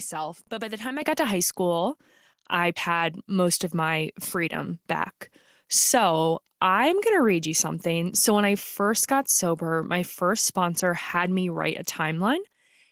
myself. But by the time I got to high school, i had most of my freedom back. So I'm going to read you something. So when I first got sober, my first sponsor had me write a timeline.